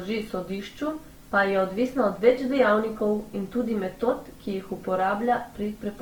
sodišču, pa je odvisna od več dejavnikov in tudi metod, ki jih uporablja pri